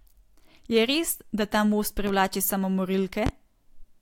Je res, da ta most privlači samomorilke?